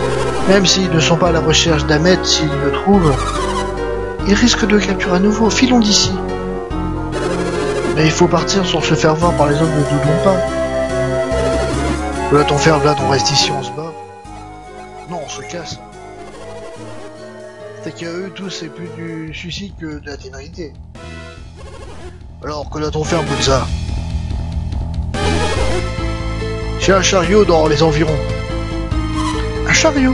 Même s'ils ne sont pas à la recherche d'Ahmed, s'ils le trouvent, ils risquent de le capturer à nouveau. Filons d'ici. Mais il faut partir sans se faire voir par les hommes de Dodonpa. t on faire là, on reste ici, on se bat Non, on se casse qu'à eux tous c'est plus du suicide que de la ténérité. Alors que doit-on bout de ça J'ai un chariot dans les environs. Un chariot